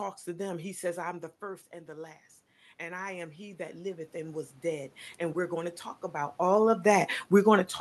talks to them. He says, I'm the first and the last, and I am he that liveth and was dead. And we're going to talk about all of that. We're going to